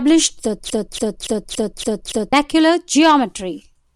established the molecular geometry.